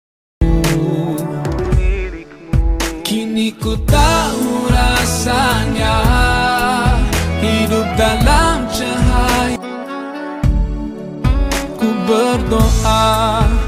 milikmu Kini ku tahu rasanya Hidup dalam cahaya Ku berdoa